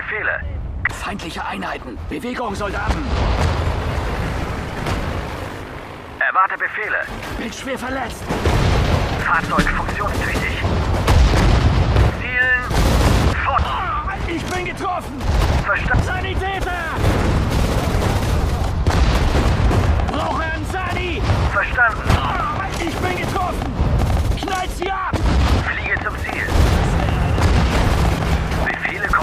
Befehle. Feindliche Einheiten. Bewegung, Soldaten! Erwarte Befehle. Bin schwer verletzt. Fahrzeug funktionstüchtig. Zielen. Fort. Ich bin getroffen. Verstanden. Sanitäter! Brauche einen Sani. Verstanden. Ich bin getroffen. Knall sie ab. Fliege zum Ziel. Befehle, Kommandant?